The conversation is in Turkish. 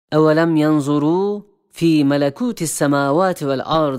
Evelem yanzuru fi melekutis semavati vel ard